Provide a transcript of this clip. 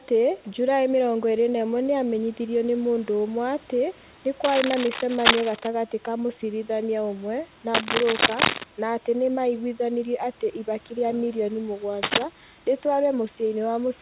atĩ Julaĩ 21 nĩ aamenyithirio nĩ mũndũ ũmwe atĩ nĩ kwarĩ na mĩcemanio gatagatĩ ka mũciritahnia ũmwe na broka na atĩ nĩ maiguithanĩirie ati ihaki rĩa mirioni mũgwaja ritwarwo muciini wa